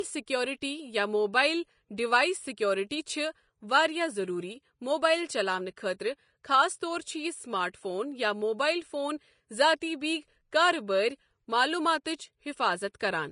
Security یا mobile device security چھِ واریاہ ضٔروٗری موبائل چلاونہٕ خٲطرٕ خاص طور چھُ یہِ سمارٹ فون یا موبائل فون ذاتی بی کارباری معلوماتچ حِفاطت کران.